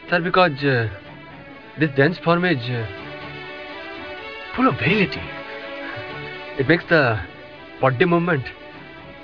Sir, because uh, this dance form is uh, full of variety. It makes the body movement